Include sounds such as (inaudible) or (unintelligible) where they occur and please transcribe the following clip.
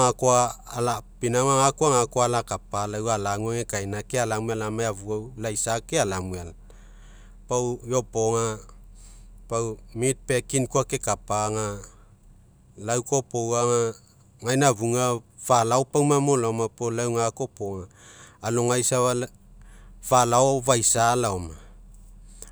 (unintelligible) pinauga gakoagakoa, alakapa lau alagu agekaina ke alamue alamai afu laisa, kai alamue alalao. Pau iopoga, pau (unintelligible) koa kekap ga, lau koa iopoga, egaina afuga falao paumamo laoma puo, lau gakoa iopoga alogai safa (unintelligible) falao faisa laoma.